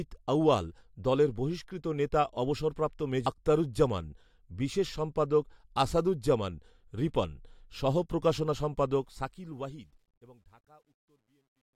আঊয়াল, দলের বহিষ্কৃত নেতা অবসরপ্রাপ্ত মেজর আখতারুজ্জামান, বিশেষ সম্পাদক আসাদুজ্জামান রিপন, সহ প্রকাশনা সম্পাদক শাকিল ওয়াহিদ এবং ঢাকা উত্তর বিএনপির